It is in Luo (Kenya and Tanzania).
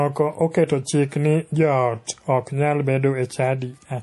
moko oketo chik ni joot ok nyal bedo e chadi